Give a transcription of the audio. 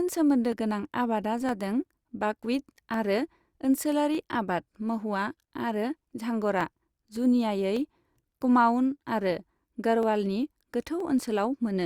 सोमोन्दो गोनां आबादा जादों बाकविट आरो ओनसोलारि आबाद महुवा आरो झांग'रा, जुनियायै कुमाऊन आरो गाढ़वालनि गोथौ ओनसोलाव मोनो।